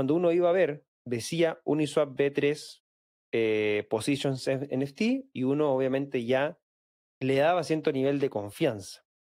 cuando uno iba a ver, decía Uniswap B3 eh, Positions NFT y uno obviamente ya le daba cierto nivel de confianza.